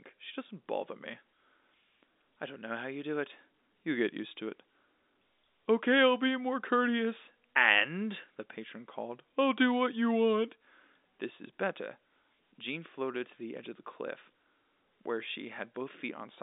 She doesn't bother me. I don't know how you do it. You get used to it. Okay, I'll be more courteous. And, the patron called, I'll do what you want. This is better. Jean floated to the edge of the cliff, where she had both feet on